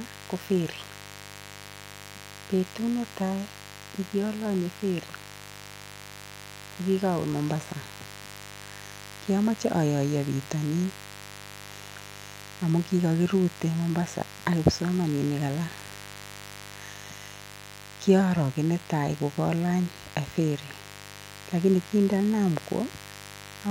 ko ferry, betut netai nekialanye ferry ko kiawe Mombasa kiomoche awo bitonin amun kikarote Mombasa ak kipsomaninik alak. Kiaraken netai kingalany ferry lakini kindaanam kwo